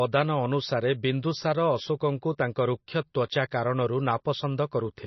ଅନୁସାରେ, ବିନ୍ଦୁସାର ଅଶୋକଙ୍କୁ ତାଙ୍କ ରୁକ୍ଷ ତ୍ୱଚା କାରଣରୁ ନାପସନ୍ଦ କରୁଥିଲେ